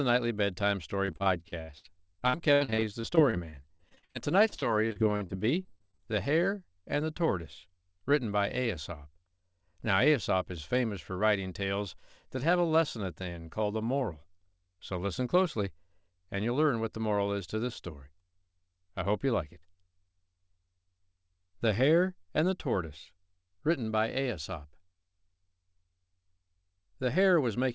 Nightly Bedtime Story Podcast. I'm Kevin Hayes, the Storyman, and tonight's story is going to be The Hare and the Tortoise, written by Aesop. Now, Aesop is famous for writing tales that have a lesson at the end called a moral. So listen closely, and you'll learn what the moral is to this story. I hope you like it. The Hare and the Tortoise, written by Aesop. The hare was making